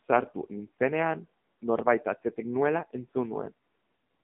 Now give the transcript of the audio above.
sartu nintzenean norbait atzetik nuela entzun nuen.